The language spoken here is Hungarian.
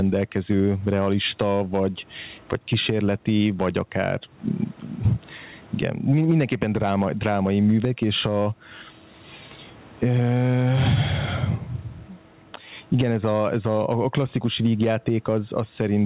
rendelkező, realista, vagy vagy kísérleti, vagy akár igen, mindenképpen dráma, drámai művek, és a e, igen, ez a, ez a, a klasszikus vígjáték az, az szerintem